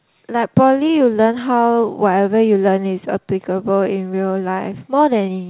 like poly you learn how whatever you learn is applicable in real life more than in